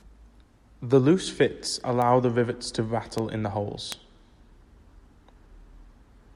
The loose fit allows the rivets to rattle in the holes.